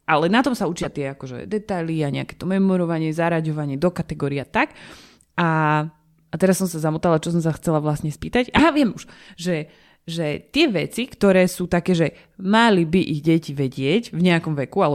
ale na tom sa učia tie akože detaily a nejaké to memorovanie, zaraďovanie do kategória tak. A, a teraz som sa zamotala, čo som sa chcela vlastne spýtať. Aha, viem už, že uh, že tie veci, ktoré sú také, že mali by ich deti vedieť v nejakom veku, alebo